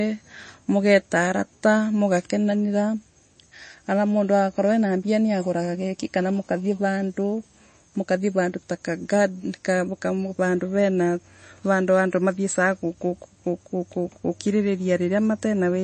Mugeta aorta, mugakenanira. Ana mundu agakorwa ena mbia niaguraga keki. Kana mukathie vandu ta kaka vandu vena vandu andu mathiecaga ku kugukiririria riria matciina